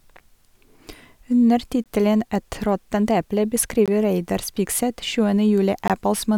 Under tittelen «Et råttent eple» beskriver Reidar Spigseth 7. juli Apples